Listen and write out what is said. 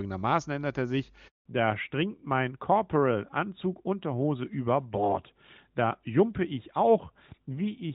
folgendermaßen ändert er sich: Da stringt mein Corporal Anzug unter Hose über Bord. Da jumpe ich auch, wie